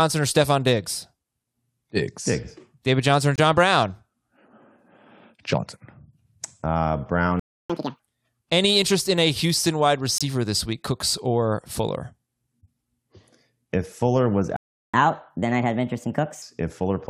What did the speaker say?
Johnson or Stefon Diggs? Diggs. Diggs. David Johnson or John Brown? Johnson. Uh, Brown and PPR. Any interest in a Houston wide receiver this week, Cooks or Fuller? If Fuller was out, then I'd have interest in Cooks. If Fuller